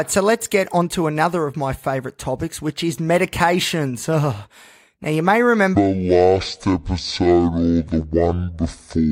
so let's get on to another of my favorite topics, which is medications. Now, you may remember last episode or the one before,